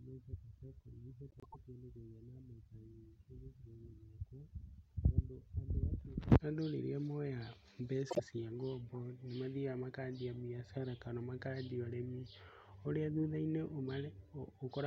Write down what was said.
mbeca ta Sacco nĩ ihotithĩtie andũ kũgĩa na mbeca nyingĩ gĩcigo-inĩ gĩakwa. Tondũ andũ acio, andũ rĩrĩa moya ngombo nĩ mathiaga makambia mbiacara kana makanjia ũrĩmi, ũrĩa thutha-inĩ